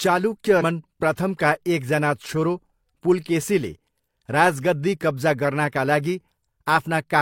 चालुक्य प्रथमका एकजना छोरो पुलकेसीले राजगद्दी कब्जा गर्नाका लागि आफ्ना